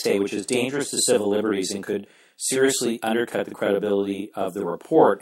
say, which is dangerous to civil liberties and could seriously undercut the credibility of the report.